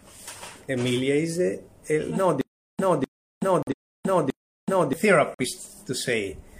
Emilia is a, an auditor. therapist, to say.